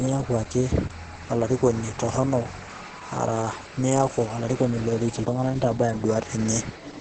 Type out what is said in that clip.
miyaku ake olarikoni toronok aku olarikoni lorik iltungana nitabaya iduat enyenak